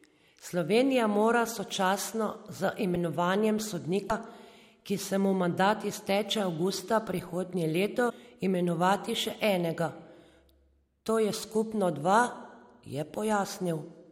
Slovenija mora sočasno z imenovanjem sodnika, ki se mu mandat izteče avgusta prihodnje leto, imenovati še enega, to je skupno dva, je pojasnil.